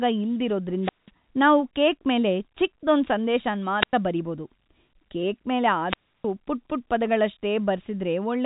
ಇಲ್ದಿರೋದ್ರಿಂದ, ನಾವು ಕೇಕ್ ಮೇಲೆ ಚಿಕ್ದೊಂದ್ ಸಂದೇಶನ್ ಮಾತ್ರ ಬರೀಬೋದು. ಕೇಕ್ ಮೇಲೆ ಪುಟ್ಪುಟ್ ಪದಗಳ್ನಷ್ಟೇ ಬರ್ಸಿದ್ರೆ